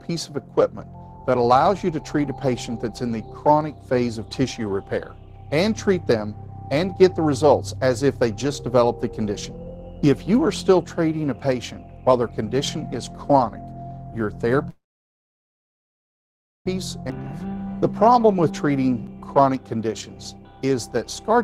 piece of equipment that allows you to treat a patient that's in the chronic phase of tissue repair and treat them and get the results as if they just developed the condition. If you are still treating a patient while their condition is chronic, your therapies and effective. The problem with treating chronic conditions is that scar